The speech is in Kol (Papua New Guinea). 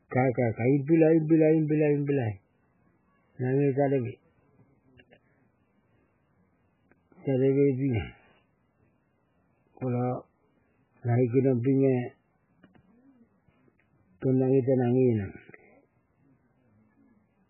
kakai kaing pilai, ing pilai, ing pilai, ing pilai nang taneme. Taneme ipine. Kola nae keniong ping tong nanga tenang nge neng